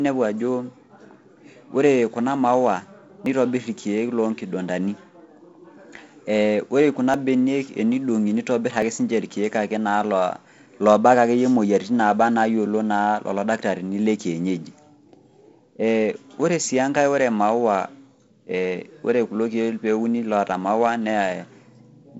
ajo, ore Kuna maua nitobir irkeek loo nkibandanu. ore Kuna keek tenilepunye, nitobir ake sii ninche irkeek lobak akeyie moyiaritin looba anaa illooyiilo lelo dakitarini le kienyeji. ore sii enkae ore naai. ore kulo keek pee euni iloota maua nee